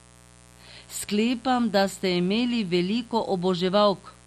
Sklepam, da ste imeli veliko oboževalk ...